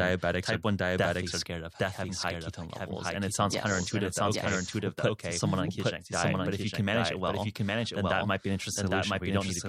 type one diabetics are deathly scared of having high ketone levels. And it sounds yes. counterintuitive that, okay, we'll put someone mm-hmm. on a mm-hmm. ketogenic diet. But if you can manage it well, then that might be an interesting